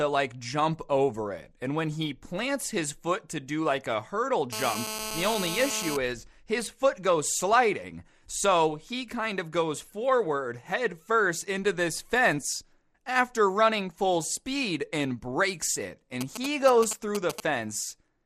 like jump over it. And when he plants his foot to do like a hurdle jump, the only issue is his foot goes sliding. So he kind of goes forward head first into this fence after running full speed and breaks it. And he goes through the fence